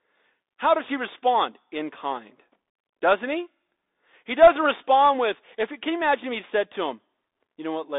How does he respond? In kind. Doesn't he? He doesn't respond with, if can you imagine if he said to him, You know what,